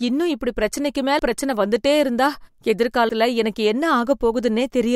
இன்னும் இப்படி பிரச்சினைக்கு மேல பிரச்சன வந்துட்டே இருந்தா எதிர்காலத்துல எனக்கு என்ன ஆகப்போகுதுன்னே தெரியல.